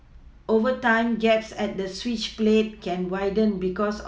over time gaps at the switch plate can widen because